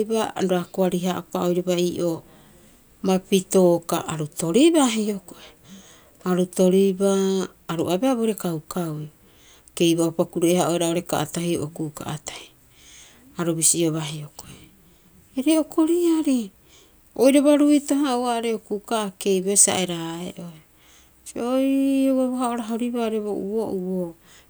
Aru raakoari- aaupa oiraba ii'oo bapi tooka. aru toribaa hioko'i. Aru toribaa, aru abee boorii kaukaui, keiba 'upa kure'ee- haa'oehara oo'ore ka'atahio okuu ka'atahi. Aru bisiobaa hioko'i, ore'oko riari, oiraba ruitaha oa'aare okuu ka'a a keibeea sa eraa'e'ohe. Aii heuaha o rahoribaa oa'are bo uo'uo.